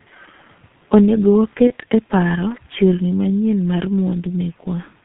onego waket e paro chirni manyien mar mwandu mekwa